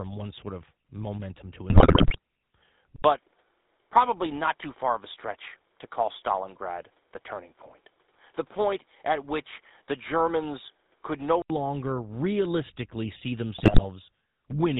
from one sort of momentum to another, but probably not too far of a stretch to call Stalingrad the turning point. The point at which the Germans could no longer realistically see themselves winning